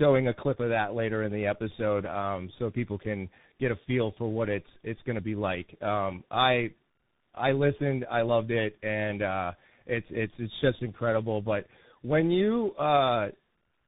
showing a clip of that later in the episode, um, so people can get a feel for what it's it's going to be like. Um, I I listened, I loved it, and uh, it's it's it's just incredible. But when you uh,